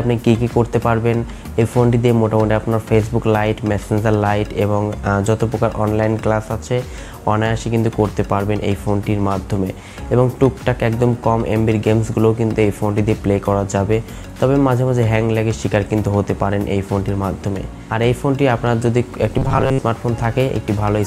আপনি কী কী করতে পারবেন এই ফোনটি দিয়ে মোটামুটি আপনার ফেসবুক লাইট মেসেঞ্জার লাইট এবং যত প্রকার অনলাইন ক্লাস আছে অনায়াসে কিন্তু করতে পারবেন এই ফোনটির মাধ্যমে এবং টুকটাক একদম কম এমবির গেমসগুলোও কিন্তু এই ফোনটি দিয়ে প্লে করা যাবে তবে মাঝে মাঝে হ্যাং ল্যাগের শিকার কিন্তু হতে পারেন এই ফোনটির মাধ্যমে আর এই ফোনটি আপনার যদি একটি ভালো স্মার্টফোন থাকে একটি ভালো